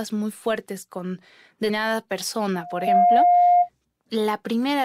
muy fuertes con determinada persona, por ejemplo, la primera